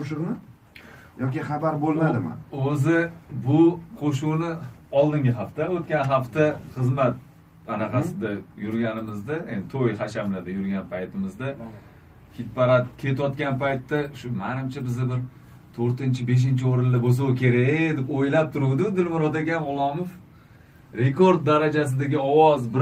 qo'shiqni yoki xabar bo'lmadimi o'zi bu qo'shiqni oldingi hafta o'tgan hafta xizmat anaqasida yurganimizda endi to'y hashamlarda yurgan paytimizda hit parad ketayotgan paytda shu manimcha bizni bir to'rtinchi beshinchi o'rinda bo'lsa kerak deb o'ylab turgandi dilmurod aka g'ulomov rekord darajasidagi ovoz